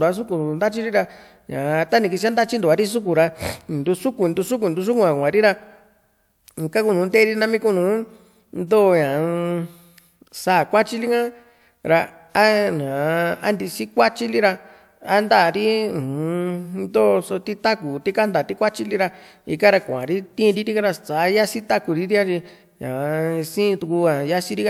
sukutu ntatyiri ra ñaa tani kisía ntatyintua ri suku ra untu suku´n untu suku´n ka kua´ri ra ika kuu´nu nteeri nami ku´nú ntoo ñaa sáa kuatyi lika ra a ñaa ntisi kuatyili a nta ri uu-m ntoo só ti taku ti kanta tikuatyili ra ika ra kua´ri tiiri´rika ra yasii takuu ri ri´atyi ñaa sii tu´a yasi tika